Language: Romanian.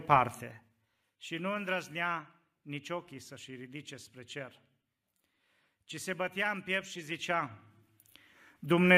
parte și nu îndrăznea nici ochii să-și ridice spre cer, ci se bătea în piept și zicea,